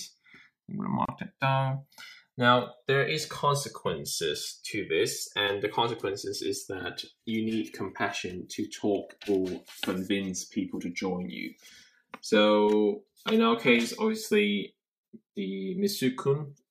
I'm going to mark that down. Now, there is consequences to this, and the consequences is that you need compassion to talk or convince people to join you. So, in our case, obviously, the Misukun,